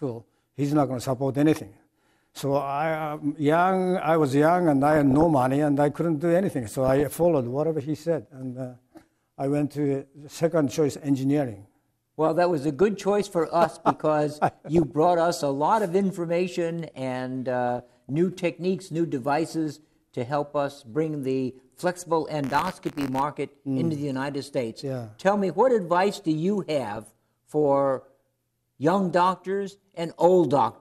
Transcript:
school, he's not going to support anything. So I um, young, I was young and I had no money and I couldn't do anything. So I followed whatever he said and uh, I went to second choice engineering. Well, that was a good choice for us because you brought us a lot of information and uh, new techniques, new devices to help us bring the flexible endoscopy market mm. into the United States. Yeah. Tell me, what advice do you have for young doctors and old doctors